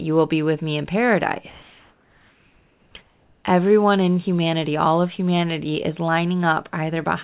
you will be with me in paradise. Everyone in humanity, all of humanity, is lining up either